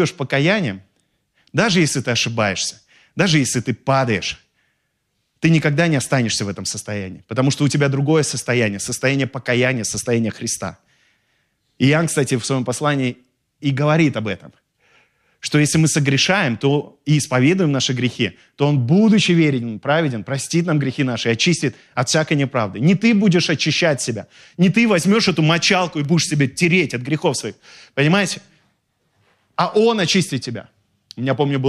покаянием, даже если ты ошибаешься, даже если ты падаешь, ты никогда не останешься в этом состоянии, потому что у тебя другое состояние, состояние покаяния, состояние Христа. И Иоанн, кстати, в своем послании и говорит об этом, что если мы согрешаем то и исповедуем наши грехи, то Он, будучи верен, праведен, простит нам грехи наши очистит от всякой неправды. Не ты будешь очищать себя, не ты возьмешь эту мочалку и будешь себе тереть от грехов своих, понимаете? А Он очистит тебя. У меня, помню, был